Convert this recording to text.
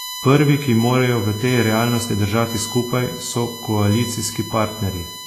Prvi, ki morajo v tej realnosti držati skupaj, so koalicijski partnerji.